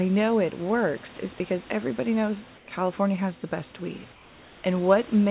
know it works is because everybody knows California has the best weed. And what